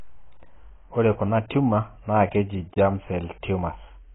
Ore kuna tumor naa keji germ cell tumors.